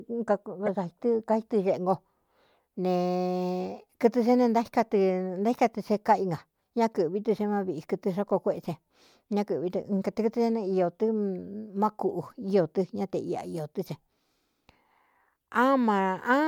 kdaitɨ kaítɨ xeꞌe ngo ne kɨtɨ sé ne ntaíká tɨ ntaíká tɨ se káꞌí nga ñá kɨ̄ꞌví tɨ se má viꞌi kɨtɨ xókoo kuéꞌse ñá kɨ̄ꞌví tɨ ɨnkaekɨtɨ é ne iō tɨ́ má kuꞌu íō tɨ ñá te iꞌa iō tɨ́ se á ma á